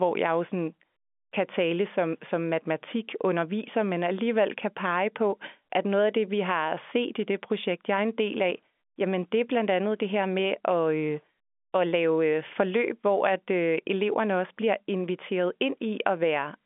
hvor jeg jo sådan kan tale som, som matematikunderviser, men alligevel kan pege på, at noget af det, vi har set i det projekt, jeg er en del af, jamen det er blandt andet det her med at, øh, at lave øh, forløb, hvor at øh, eleverne også bliver inviteret ind i at være